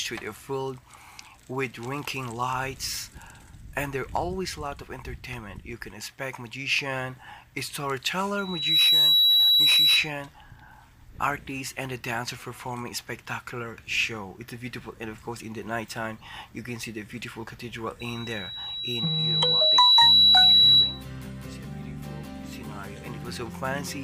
street is filled with winking lights and there are always a lot of entertainment. You can expect magician, storyteller, magician, musician, artist and the dancer performing spectacular show. It's beautiful and of course in the nighttime you can see the beautiful cathedral in there in Uruguay. Thank you so much for sharing and it was so fancy